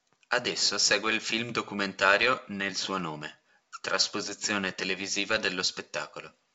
Ad esso segue il film-documentario "Nel Suo Nome" trasposizione televisiva dello spettacolo.